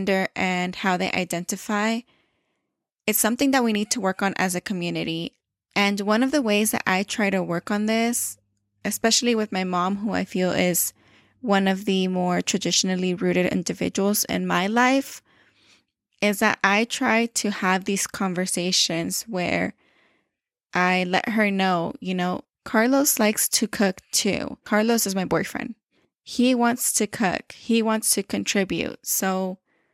gender and how they identify, it's something that we need to work on as a community. And one of the ways that I try to work on this, especially with my mom, who I feel is one of the more traditionally rooted individuals in my life, is that I try to have these conversations where I let her know, you know, Carlos likes to cook too. Carlos is my boyfriend. He wants to cook, he wants to contribute. So